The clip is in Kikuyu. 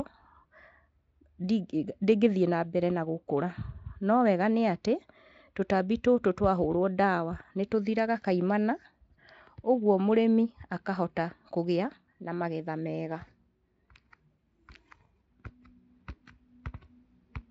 ndĩngĩthiĩ nambere na gũkũra. No wega nĩ atĩ tũtambi tũtũ twahũrwo ndawa nĩ tũthiraga kaimana, ũguo mũrĩmi akahota kũgĩa na magetha mega.